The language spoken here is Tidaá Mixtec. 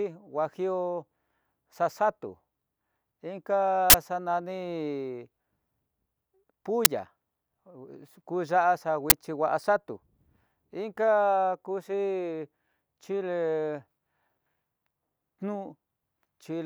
huajillo xaxatu, inka xanani pulla, ku ya'á nguichi ngua xatu, inka kuxhii chile chile